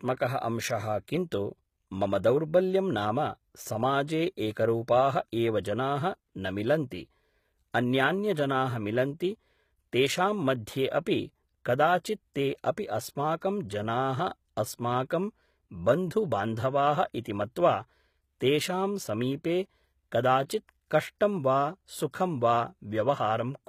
अंशः किन्तु मम दौर्बल्यं नाम समाजे एकरूपाः एव जनाः न मिलन्ति अन्यान्यजनाः मिलन्ति तेषां मध्ये अपि कदाचित् ते अपि अस्माकं जनाः अस्माकं बन्धुबान्धवाः इति मत्वा तेषां समीपे कदाचित् कष्टं वा सुखं वा व्यवहारं